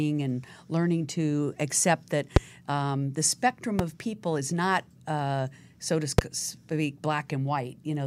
and learning to accept that um, the spectrum of people is not. Uh, so to speak, black and white. You know,